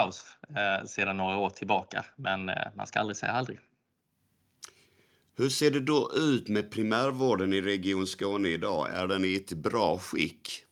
paus eh, sedan några år tillbaka, men eh, man ska aldrig säga aldrig. Hur ser det då ut med primärvården i Region Skåne idag? Är den i ett bra skick?